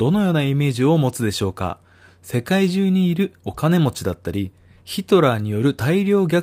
どのようなイメージを持つでしょうか世界中にいるお金持ちだったり、ヒトラーによる大量虐